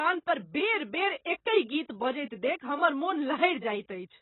पर बेर बेर एकहि गीत बजैत देखि हमर मन लहरि जाइत अछि।